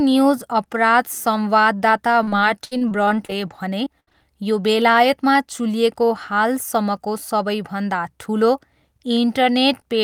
news अपराध संवाददाता Martin Brantley भने, यो बेलायतमा चुलिएको हालसम्मको सबैभन्दा ठुलो इन्टरनेट